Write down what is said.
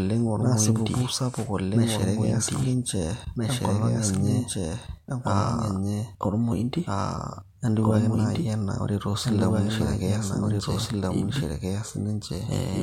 naa supukuu sapuk oleng ormointi naisherekea sininche enkolong enye aa ormointi etiu ake naaji anaa ore toosilamu nisherekea sininche